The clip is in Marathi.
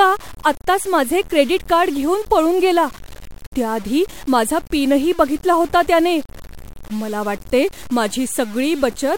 आत्ताच माझे क्रेडिट कार्ड घेऊन पळून गेला. त्याआधी माझा पिनही बघितला होता त्याने. मला वाटते माझी सगळी बचत